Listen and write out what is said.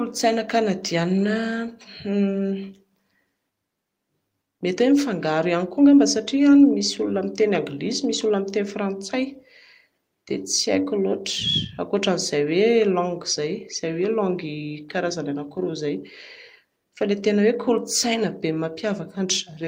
Kolotsaina kanadiana, mety hoe mifangaro ihany koa angamba satria any misy olona miteny anglisy, misy olona miteny frantsay, dia tsy haiko loatra ankoatran'izay hoe langue izay, izay langue karazany anankiroa izay, fa ilay tena hoe kolontsaina be mampihavaka an-dry zareo